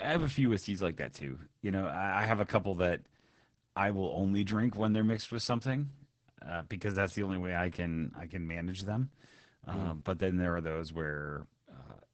I have a few whiskeys like that too. You know, I, I have a couple that I will only drink when they're mixed with something, uh, because that's the only way I can I can manage them. Uh, mm. but then there are those where uh,